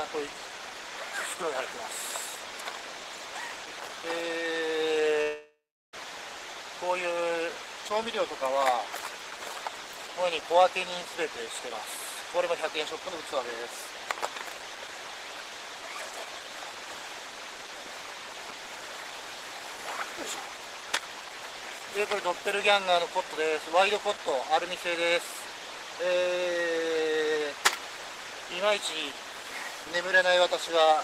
こういう袋に入ってますえこういう調味料とかはこういうふうに小分けに全てしてますこれも100円ショップの器ですでこれドッペルギャンガーのコットですワイドコットアルミ製ですえー、いまいち眠れない私は